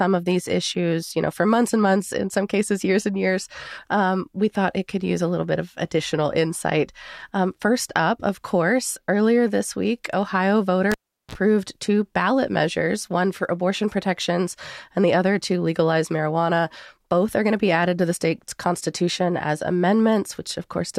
of these issues, you know, for months and months, in some cases years and years. Um, we thought it could use a little bit of additional insight. Um, first up, of course, earlier this week, Ohio voters approved two ballot measures: one for abortion protections, and the other to legalize marijuana. Both are going to be added to the state's constitution as amendments, which of course